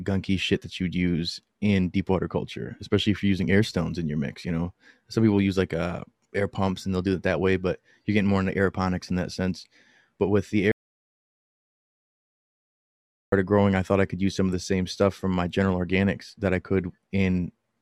gunky shit that you'd use in deep water culture, especially if you're using air stones in your mix. You know, some people use like uh, air pumps and they'll do it that way, but you're getting more into aeroponics in that sense. But with the air started growing, I thought I could use some of the same stuff from my general organics that I could in